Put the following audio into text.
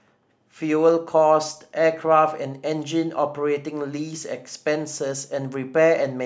fuel cost aircraft and engine operating lease expenses and repair and